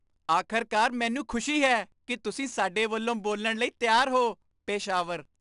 ਆਖ਼ਰਕਾਰ! ਮੈਨੂੰ ਖੁਸ਼ੀ ਹੈ ਕੀ ਤੁਸੀਂ ਸਾਡੇ ਵੱਲੋਂ ਬੋਲਣ ਲਈ ਤਿਆਰ ਹੋ ਪੇਸ਼ਾਵਰ